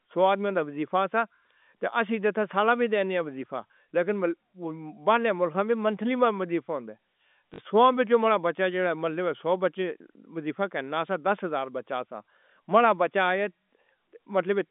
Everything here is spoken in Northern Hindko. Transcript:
سو آدمیاں نے وظیفہ کا۔ اصلیے تو سالانہ بھی دینی ہے وظیفہ۔ لیکن باہرلے ملک میں مینتھلی من وظیفہ ہون دے۔ تو سؤے وچ جو ہمارا بچہ جیڑے ہے مطلب سو بچے وظیفہ کینے آتے نی۔ دس ہزار بچہ سا۔ ہمارا بچہ ہے۔ مطلب